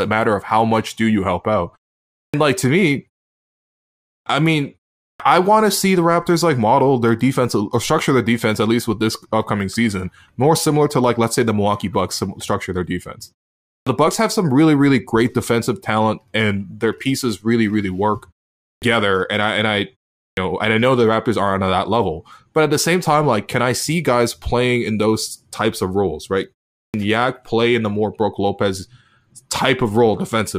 a matter of how much do you help out. And like to me, I mean, I want to see the Raptors like model their defense or structure their defense at least with this upcoming season more similar to like let's say the Milwaukee Bucks structure their defense. the Bucks have some really really great defensive talent and their pieces really really work together and I and I know and I know the Raptors aren't on that level but at the same time like can I see guys playing in those types of roles right? Can Yak play in the more Brook Lopez type of role defensively